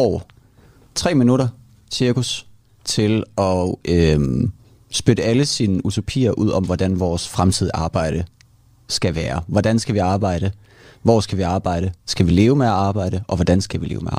får tre minutter cirkus til at øh, spytte alle sine utopier ud om, hvordan vores fremtidige arbejde skal være. Hvordan skal vi arbejde? Hvor skal vi arbejde? Skal vi leve med at arbejde? Og hvordan skal vi leve med at